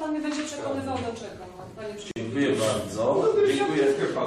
Pan mnie będzie przekonywał do czego. No, panie Dziękuję bardzo. No, dziękuję,